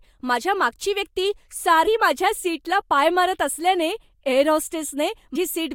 माझ्या मागची व्यक्ती सारखी माझ्या सीटला पाय मारत असल्याने, एअर होस्टेसने माझी सीट